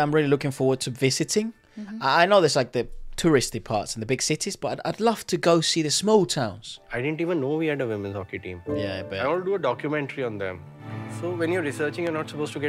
I'm really looking forward to visiting. Mm -hmm. I know there's like the touristy parts and the big cities, but I'd, I'd, love to go see the small towns. I didn't even know we had a women's hockey team. Yeah, I bet. I want to do a documentary on them. So when you're researching, you're not supposed to get